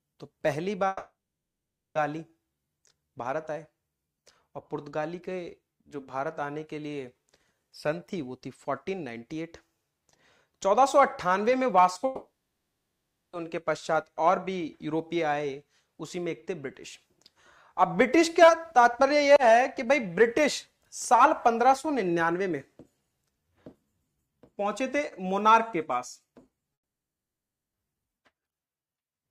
तो पहली पुर्तगाली भारत आए और पुर्तगाली के जो भारत आने के लिए सन थी वो थी 1498 1498 में वास्को उनके पश्चात और भी यूरोपीय आए उसी में एक थे ब्रिटिश अब ब्रिटिश का तात्पर्य यह है कि भाई ब्रिटिश साल 1599 में पहुंचे थे मोनार्क के पास